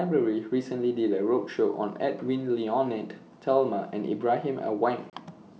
Library recently did A roadshow on Edwy Lyonet Talma and Ibrahim Awang